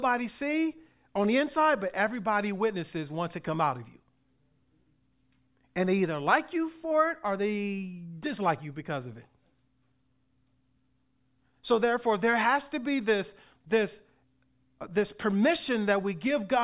nobody see on the inside, but everybody witnesses once it come out of you. And they either like you for it or they dislike you because of it. So therefore, there has to be this, this this permission that we give